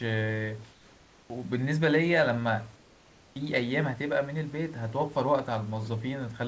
وبالنسبة ليا لما في ايام هتبقى من البيت هتوفر وقت على الموظفين هتخلي